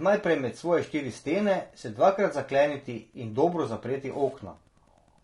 najprej med svoje štiri stene, se dvakrat zakleniti in dobro zapreti okna.